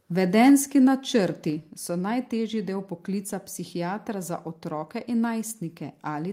Vedenjski načrti so najtežji del poklica psihiatra za otroke in najstnike ali